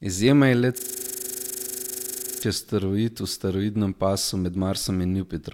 Izjema je le asteroid v asteroidnem pasu med Marsom in Jupitrom.